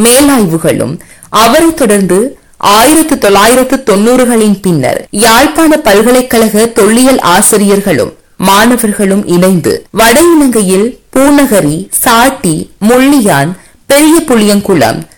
மேலாய்வுகளும் அவரை தொடர்ந்து ஆயிரத்து தொள்ளாயிரத்து தொன்னூறுகளின் பின்னர் யாழ்ப்பாண பல்கலைக்கழக தொல்லியல் ஆசிரியர்களும் மாணவர்களும் இணைந்து வட இலங்கையில் பூநகரி சாட்டி முள்ளியான் பெரிய புளியங்குளம்